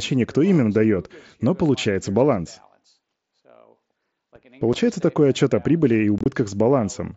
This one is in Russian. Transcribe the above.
значения, кто именно дает, но получается баланс. Получается такой отчет о прибыли и убытках с балансом.